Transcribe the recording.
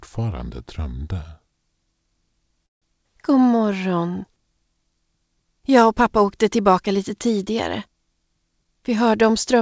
fortfarande drömde. God morgon. Jag och pappa åkte tillbaka lite tidigare. Vi hörde om